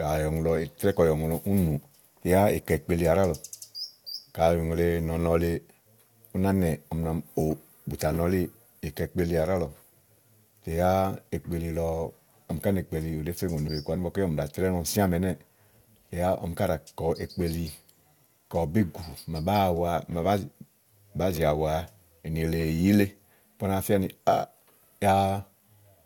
jàà ì trɛ́ɛ̀ kɔ ùŋò lɔ úni nù tè yá ì kɔ ekpelià ɖálɔ̀ɔ kayi ùŋle nɔ̀ɔ ɔnɔ le ɔmi nɔà nì ni ú ná nɛ̀ɛ̀ úni nù, ì kɔ ekpelià ɖálɔ̀ɔ tè yá ekpeli lɔ ɔmi ká nèkpeli lɔ ɖèé fe ùɲonì wèe ku ani ígbɔké ɔmi ɖàa trɛ́ɛ ɛnɛ́ lɔ síã àámi ɛnɛ́ɛ̀ yá ɔmi ká ɖàakɔ ekpeli kɔ bégù màa bàáa wa, màa bà zi awa ènì èle yìílé bìà bàáa fía áà yáá